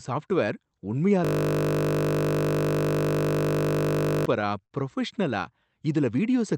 software உண்மையாலுமே சூப்பரா, புரஃபஷனலா இதுல வீடியோஸ